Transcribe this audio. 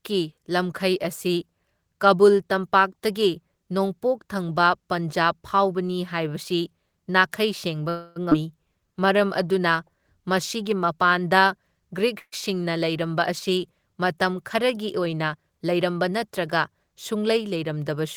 ꯒ꯭ꯔꯤꯛꯒꯤ ꯂꯝꯈꯩ ꯑꯁꯤ ꯀꯥꯕꯨꯜ ꯇꯝꯄꯥꯛꯇꯒꯤ ꯅꯣꯡꯄꯣꯛ ꯊꯪꯕ ꯄꯟꯖꯥꯞ ꯐꯥꯎꯕꯅꯤ ꯍꯥꯏꯕꯁꯤ ꯅꯥꯈꯩ ꯁꯦꯡꯕ ꯉꯝꯃꯤ, ꯃꯔꯝ ꯑꯗꯨꯅ ꯃꯁꯤꯒꯤ ꯃꯄꯥꯟꯗ ꯒ꯭ꯔꯤꯛꯁꯤꯡꯅ ꯂꯩꯔꯝꯕ ꯑꯁꯤ ꯃꯇꯝ ꯈꯔꯒꯤ ꯑꯣꯏꯅ ꯂꯩꯔꯝꯕ ꯅꯠꯇ꯭ꯔꯒ ꯁꯨꯡꯂꯩ ꯂꯩꯔꯝꯗꯕꯁꯨ